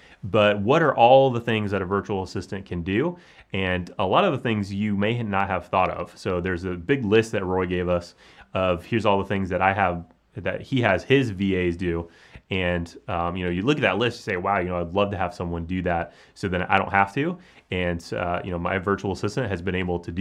but what are all the things that a virtual assistant can do and a lot of the things you may not have thought of. So there's a big list that Roy gave us of here's all the things that I have that he has his VAs do and um, you know, you look at that list, you say, "Wow, you know, I'd love to have someone do that." So then I don't have to. And uh, you know, my virtual assistant has been able to do